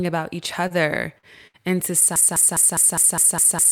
about each other? and society